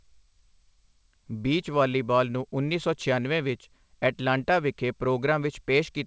beach volleyball ਨੂੰ ਉੱਨੀ ਸੌ ਛਿਆਨਵੇਂ ਵਿੱਚ ਐਟਲਾਂਟਾ ਵਿਖੇ ਪ੍ਰੋਗਰਾਮ ਵਿੱਚ ਪੇਸ਼ ਕੀਤਾ